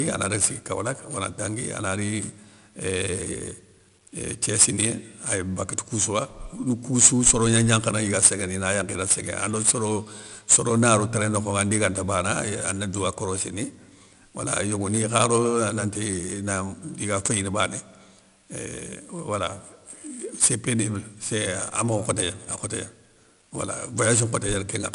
ana daga sigui kaolack ona dangui ana ri éuuuhh thiés ni ya, ay bakka ti koussouwa oune koussou soro gna gnankhana iga ségué ina yankha ina ségué, ando soro, soro na ro train nokhonŋa, andi ganta bana, éuuh ana douwa korossini, wala yogonikha rona nanti, namm iga féyini bané, éuuh wala sé pénible, sé amokho nkhoté gnani, a khoté gnani, wala voyage nkhoté gnani kén